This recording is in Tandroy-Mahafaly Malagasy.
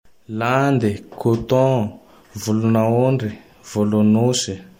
Lande, côton, volon'aondry, volon'osy.